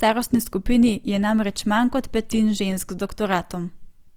starostni skupini je namreč manj kot petin žensk z doktoratom.